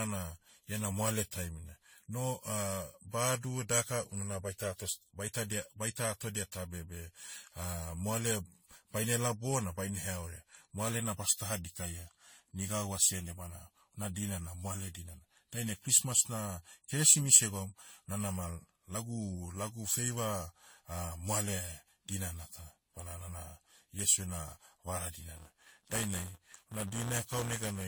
na, iana moale taimina. No- badu daka, ununa baita atos- baitadia- baita atodia tabe beh, moale, bainela bona baineha ore. Moale na bastaha dikaia. Ni gau asi andia bana, una dina na moale dinana. Dainai christmas na, keresimis egaum, nana ma, lagu- lagu feiva, moale, dinana ta. Bana nana, iesu ena, vara dinana. Dainai, una dina ekau neganai,